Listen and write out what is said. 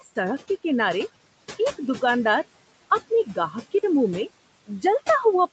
سڑک کے کنارے ایک دکاندار اپنے گاہک کے منہ میں جلتا ہوا